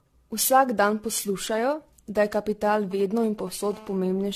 Vsak dan poslušajo, da je kapital vedno in povsod pomembnejši